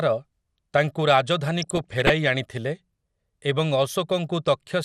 ତାଙ୍କୁ ରାଜଧାନୀକୁ ଫେରାଇ ଆଣିଥିଲେ ଏବଂ ଅଶୋକଙ୍କୁ ତକ୍ଷଶୀଳା